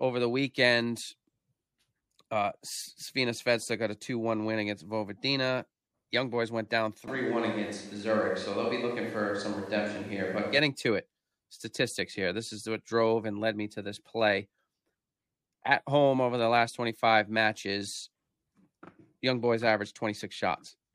over the weekend, uh, Crvena Zvezda got a 2 1 win against Vojvodina. Young Boys went down 3 1 against Zurich. So they'll be looking for some redemption here. But getting to it, statistics here. This is what drove and led me to this play. At home over the last 25 matches, Young Boys averaged 26 shots.